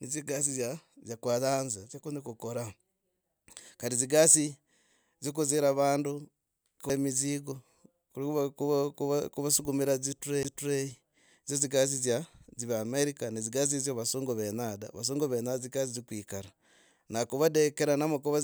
dzigasi dzya kwanyanza dzgo kwenya kukora kari kuri kuvasukumira dzi tray nidzyo dzigasi dzya dzive america ne dzigasi hizo vasungu venya dzigasi dzyo kwikara na kovadekra na